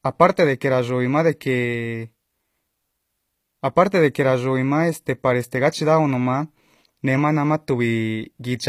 aparte de que rashúyima de que, aparte de que rashúyimah. este par gachihidaunuhmah, nin náha este néhemah náhamah tuhbi gui´dx,